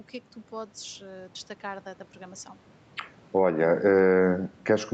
que é que tu podes ah, destacar da da programação? Olha, uh, queres começar